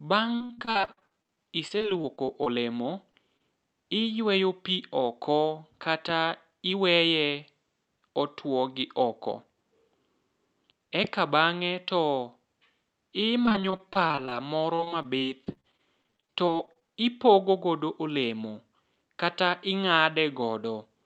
Bang' ka iselwoko olemo, iyweyo pi oko kata iweye otwo gi oko. Eka bang'e to imanyo pala moro mabith, to ipogo godo olemo, kata ing'ade godo,